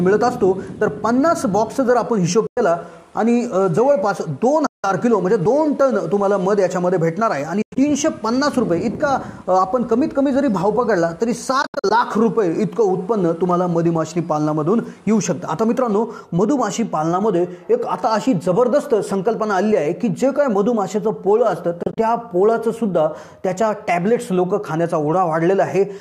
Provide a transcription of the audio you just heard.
मिळत असतो तर पन्नास बॉक्स जर आपण हिशोब केला आणि जवळपास दोन हजार किलो म्हणजे दोन टन तुम्हाला मध याच्यामध्ये भेटणार आहे आणि तीनशे पन्नास रुपये इतका आपण कमीत कमी जरी भाव पकडला तरी सात लाख रुपये इतकं उत्पन्न तुम्हाला मधुमाशी पालनामधून येऊ शकतं आता मित्रांनो मधुमाशी पालनामध्ये एक आता अशी जबरदस्त संकल्पना आली आहे की जे काय मधुमाशाचं पोळं असतं तर त्या पोळाचं सुद्धा त्याच्या टॅबलेट्स लोक खाण्याचा ओढा वाढलेला आहे